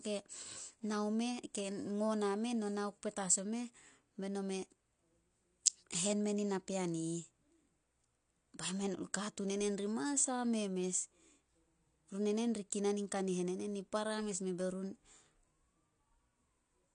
ke nao meh ke ngo na men no nao ku petas omeh, be no me hen menin napean i ih." Katuun enen ri mas haome mes. Run enen ri kinan in kanihen enen i para mes.